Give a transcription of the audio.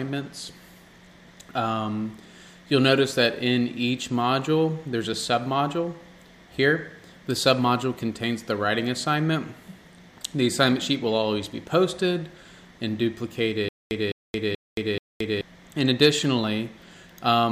assignments. Um, you'll notice that in each module, there's a sub-module. here. The sub-module contains the writing assignment. The assignment sheet will always be posted and duplicated And additionally, um,